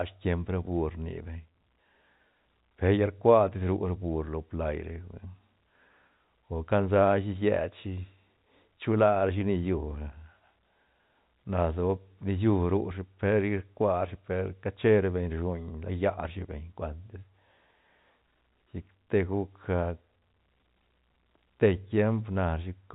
tiemp bur rni beñ per llal rcua biu ra bur lo play re hui o cansa shi sied shi chulashi nisua na lsoa nisiu ru ra shi per rcua rashi per cache ra beñ rshuñ leya rashi beñ cuantis chic te guc te tiemp na rashi